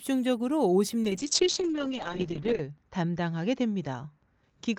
집중적으로 50 내지 70명의 아이들을 담당하게 됩니다.